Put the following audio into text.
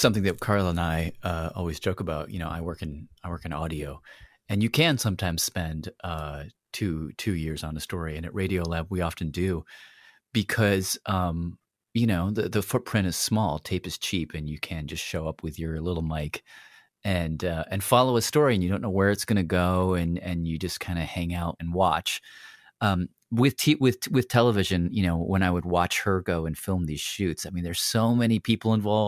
something that Carl and I uh, always joke about. You know, I work in I work in audio, and you can sometimes spend uh, two two years on a story, and at Radiolab we often do because um, you know the, the footprint is small, tape is cheap, and you can just show up with your little mic and uh, and follow a story, and you don't know where it's going to go, and and you just kind of hang out and watch um, with t- with with television, you know, when I would watch her go and film these shoots, I mean, there's so many people involved,